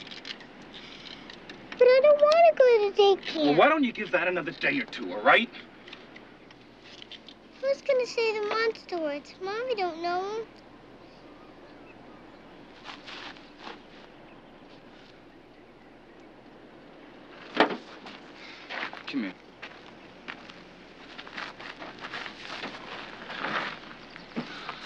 But I don't want to go to daycare. Well, why don't you give that another day or two, all right? Who's gonna say the monster words? Mommy don't know them. Come here.